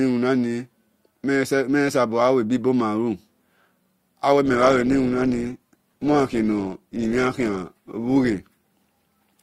yamhi ghe sabolue bi boma lu, awe mhe mha lue eni winani mongha limhian ichain bhuge